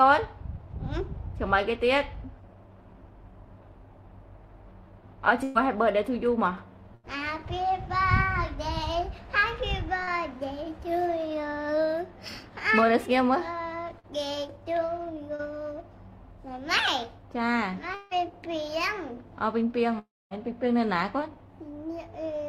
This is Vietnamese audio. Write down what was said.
con ừ. trường mấy cái tiết ở ờ, trường qua hai bờ để thu du mà Happy birthday, happy birthday to you. Mở được nghe mới. Mẹ. Cha. Mày piêng piêng. Ờ piêng piêng piêng piêng nên nã quá.